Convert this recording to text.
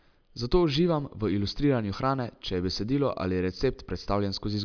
Zato uživam v ilustriranju hrane, če je besedilo ali recept predstavljen skozi